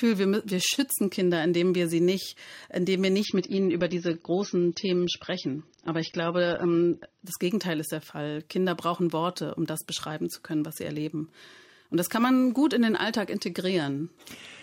wir, wir schützen Kinder, indem wir sie nicht, indem wir nicht mit ihnen über diese großen Themen sprechen. Aber ich glaube, ähm, das Gegenteil ist der Fall. Kinder brauchen Worte, um das beschreiben zu können, was sie erleben. Und das kann man gut in den Alltag integrieren.